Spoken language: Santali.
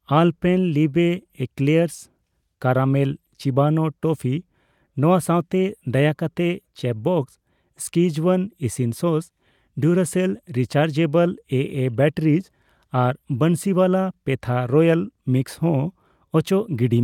ᱟᱞᱯᱮᱱᱞᱤᱵᱮ ᱮᱠᱞᱮᱭᱟᱨᱥ ᱠᱟᱨᱟᱢᱮᱞ ᱪᱤᱵᱟᱱᱳ ᱴᱚᱯᱷᱤ ᱱᱚᱣᱟ ᱥᱟᱣᱛᱮ, ᱫᱟᱭᱟᱠᱟᱛᱮ ᱪᱮᱯᱷᱵᱚᱥᱥ ᱥᱠᱤᱡᱣᱟᱱ ᱤᱥᱤᱱ sauce, Duracell rechargeable AA batteries ᱟᱨ ᱵᱟᱱᱥᱤᱣᱟᱞᱟ ᱯᱮᱛᱷᱟ ᱨᱚᱭᱟᱞ ᱢᱤᱠᱥ ᱦᱚᱸ ᱚᱪᱚᱜ ᱜᱤᱰᱤᱭ